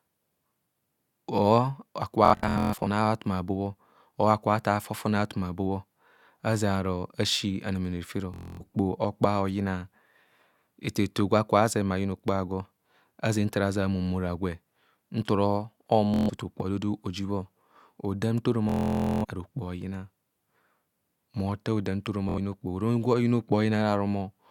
or akubho athaa fon a bhathuma bo bho or akubha athaa fofone a bhathuma bo bho, azena aro asi anemene refero okpoho akoa hoyina. Sto oho ɛto gwe akubho azeng ma ayina okpoho agwo, azeng ntara aʒeng amomoraa gwe nta oro ohumo tu tu odudu ojibho. Hodam nta orom okpoho hoyina. Maota hodam nta orom oyina okpoho. Okpoho onyi onoo raramo